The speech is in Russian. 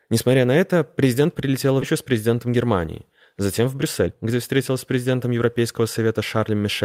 Несмотря на это, президент прилетела в встречу с президентом Германии, затем в Брюссель, где встретилась с президентом Европейского совета Шарлем